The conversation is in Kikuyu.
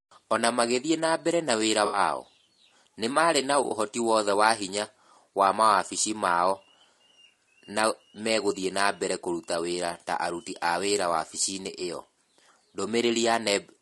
O na magĩthiĩ na mbere na wĩra wao, nĩ marĩ na ũhoti wothe wa hĩnya wa mawabici mao na megũthiĩ na mbere kũruta wĩra ta aruti wĩra a wabici ĩo, "ndũmĩrĩri ya NEB